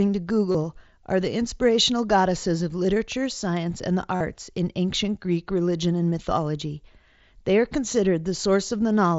to Google, are the inspirational goddesses of literature, science, and the arts in ancient Greek religion and mythology. They are considered the source of the knowledge